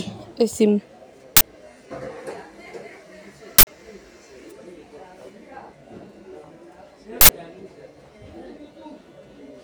esimu